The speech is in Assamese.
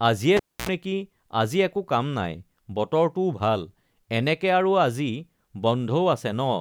আজিয়ে নেকি আজি একো কাম নাই বতৰটোও ভাল এনেকে আৰু আজি বন্ধও আছে ন